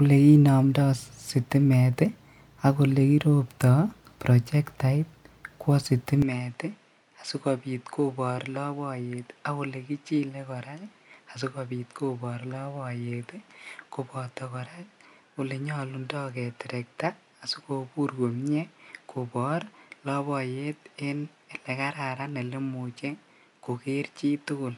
olekinomdo sitimet ii ak okekirobto prochektait kwo sitimet ii sikobit kobor loboyet ak olekijile koraa sikobitkobor loboyet ii, koboto koraa olenyolundo keterekta kobur komie kobor loboyet en elekararan elemuche koker chitugul